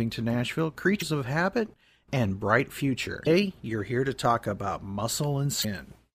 to Nashville Creatures of Habit and Bright Future. today, you're here to talk about muscle and skin.